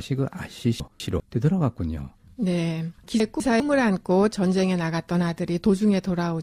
그 아시시로 되돌아갔군요. 네. 기사의 꿈을 안고 전쟁에 나갔던 아들이 도중에 돌아오자